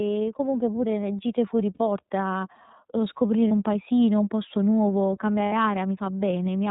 Comunque pure le gite fuori porta, scoprire un paesino, un posto nuovo, cambiare aria mi fa bene, mi